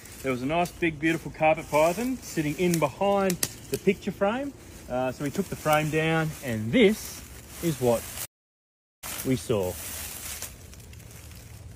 there was a nice, big, beautiful carpet python sitting in behind the picture frame. Uh, so we took the frame down, and this is what we saw.